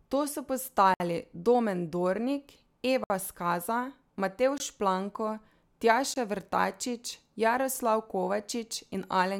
To so postali Domen Dornik, Eva Skaza, Matevž Planko, Tjaša Vrtačič, Jaroslav Kovačič in Alen